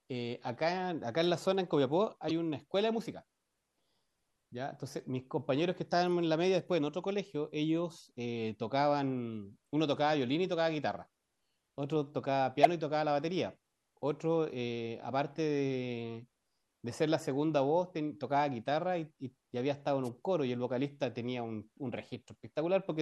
Eh, acá, acá en la zona, en Copiapó, hay una escuela de música. ¿Ya? Entonces, mis compañeros que estaban en la media después en otro colegio, ellos eh, tocaban, uno tocaba violín y tocaba guitarra. otro tocaba piano y tocaba la batería. Otro, eh, aparte de, de ser la segunda voz, ten- tocaba guitarra y, y- y había estado en un coro. Y el vocalista tenía un, un registro espectacular porque